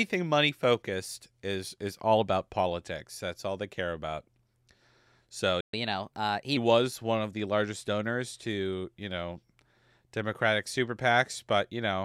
anything money focused is is all about politics. That's all they care about. So you know, uh, he was one of the largest donors to you know Democratic super PACs, but you know